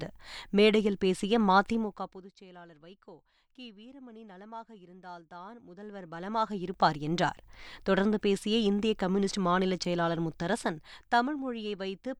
மேடையில் பேசிய மதிமுக பொதுச் செயலாளர் வைகோ கி வீரமணி நலமாக இருந்தால்தான் முதல்வர் பலமாக இருப்பார் என்றார் தொடர்ந்து பேசிய இந்திய கம்யூனிஸ்ட் மாநில செயலாளர் முத்தரசன் தமிழ் மொழியை வைத்து